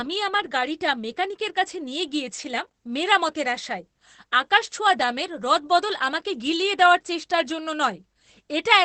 আমি আমার গাড়িটা মেকানিকের কাছে নিয়ে গিয়েছিলাম মেরামতের আশায়, আকাশছোঁয়া দামের রদবদল আমাকে গিলিয়ে দেওয়ার চেষ্টার জন্য নয়। এটা